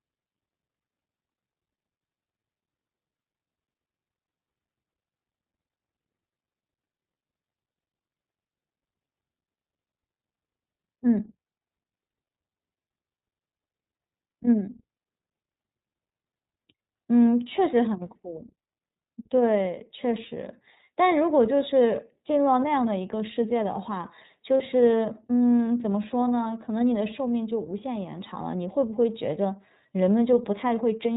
嗯嗯嗯，确实很酷。对，确实，但如果就是进入到那样的一个世界的话，就是嗯，怎么说呢？可能你的寿命就无限延长了。你会不会觉得人们就不太会珍